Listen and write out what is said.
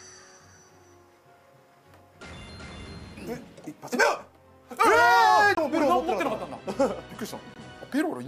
え一発ベえでもベロ持ってなかったんだびっくりしたベロ俺い